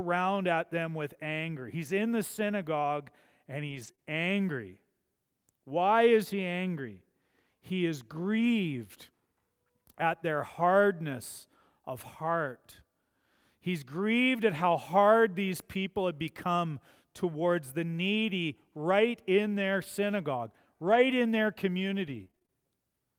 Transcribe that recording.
around at them with anger. He's in the synagogue and he's angry. Why is he angry? He is grieved at their hardness of heart. He's grieved at how hard these people had become towards the needy right in their synagogue, right in their community